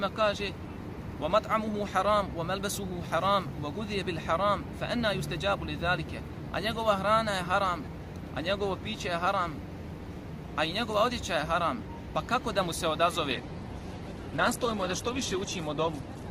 kaže وَمَطْعَمُهُ haram, وَمَلْبَسُهُ haram, haram, وَغُذِيَ بِالْحَرَامِ فَأَنَّا يُسْتَجَابُ لِذَلِكَ A njegova hrana je haram, a njegovo piće je haram, a i njegova odjeća je haram, pa kako da mu se odazove? Nastojimo da što više učimo dobu,